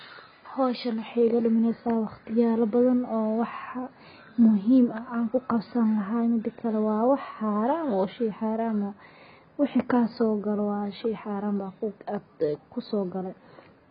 howshan waxay iga dumineysa waqtiyalo badan oo wax muhiim ah an kuqabsani laha midakale waa wax xaaran waa shey xaaran wixi kasoo galo waa shey xaaran aa kusoo gale,